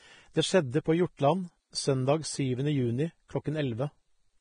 Det skjedde på Hjortland, søndag 7. juni kl. 11.